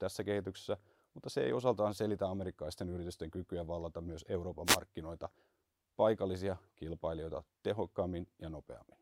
tässä kehityksessä – mutta se ei osaltaan selitä amerikkaisten yritysten kykyä vallata myös Euroopan markkinoita paikallisia kilpailijoita tehokkaammin ja nopeammin.